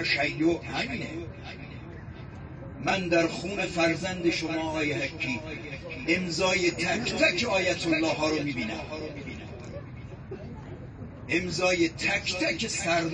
تشیع همینه من در خون فرزند شما آیه حکی امضای تک تک آیت الله ها رو میبینم امضای تک تک سرداران